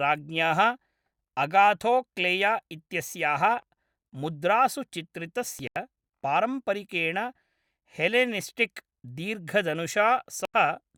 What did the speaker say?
राज्ञ्याः अगाथोक्लेया इत्यस्याः मुद्रासु चित्रितस्य पारम्परिकेण हेलेनिस्टिक् दीर्घधनुषा सह